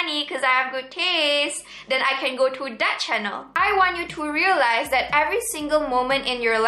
Hani because I have good taste, then I can go to that channel. I want you to realize that every single moment in your